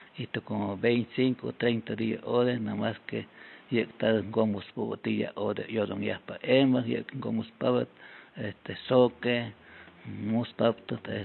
ijtu como veinticinco, treinta tiyä ote namas que yäk ntatä nkomuspäpa titya'p ote 'yotonhyajpa emä, yä'ki nkomuspatät este zoque, muspaptä